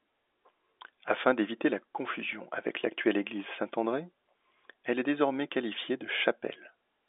Afin d'éviter la confusion avec l'actuelle église Saint-André, elle est désormais qualifiée de chapelle.